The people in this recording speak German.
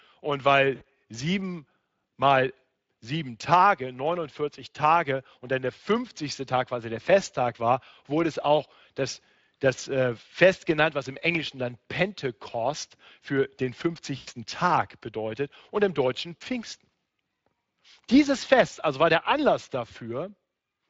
und weil sieben mal sieben Tage, 49 Tage und dann der 50. Tag, quasi der Festtag war, wurde es auch das, das äh, Fest genannt, was im Englischen dann Pentecost für den 50. Tag bedeutet und im Deutschen Pfingsten. Dieses Fest, also war der Anlass dafür,